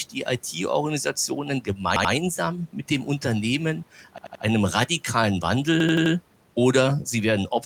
die IT-Organisationen gemeinsam mit dem Unternehmen einem radikalen Wandel oder sie werden